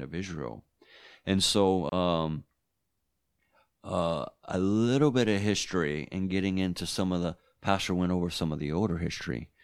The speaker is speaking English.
of Israel, and so um, uh, a little bit of history and getting into some of the pastor went over some of the older history